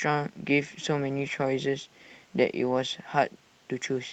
restaurant gave so many choices that IT was hard to choose